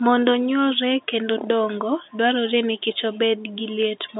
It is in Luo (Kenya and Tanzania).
Mondo nyuolre kendo dongo, dwarore ni Kichobed gi liet